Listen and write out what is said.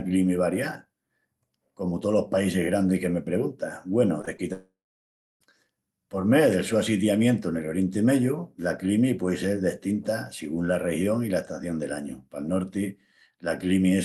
climi variá, comu tolos paísis grandis que me preguntas, güenu, desquitandu Por mé del su assitiamientu nel Orienti Meyu, la climi puei sel destinta sigún dela región i la estación del añu. Pal norti, la climi es